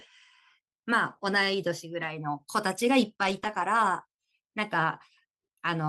まあ、同い年ぐらいの子たちがいっぱいいたから、なんか、あ